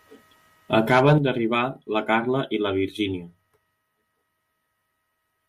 Acaben d'arribar la Carla i la Virgínia.